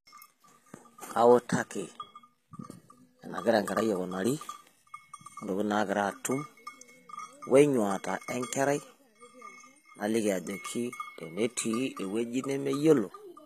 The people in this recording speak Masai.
Kautaki enegira enkerai aikunari intokitin naagira atum o enyuata enkerai naliki ajoki tenetii ake ewueji nemeyiolo